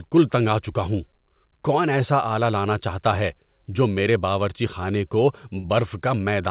بالکل تنگ آ چکا ہوں۔ کون ایسا آلہ لانا چاہتا ہے جو میرے باورچی خانے کو برف کا میدان